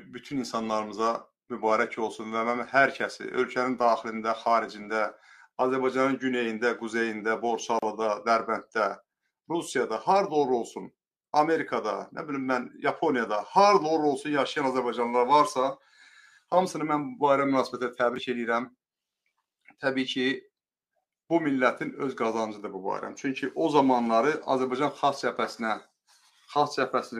bütün insanlarımıza mübarək olsun və mən hər kəsi ölkənin daxilində, xaricində, Azərbaycanın güneyində, quzeyində, Borçalıda, Dərbənddə, Rusiyada, harda olur olsun, Amerikada, nə bilim mən, Yaponiyada, harda olur olsun yaşayan Azərbaycanlılar varsa, hamısını mən bu bayram münasibəti təbrik edirəm təbii ki, bu millətin öz qazancıdır bu bayram. Çünki o zamanları Azərbaycan xalq cəbhəsinə, xalq cəbhəsinin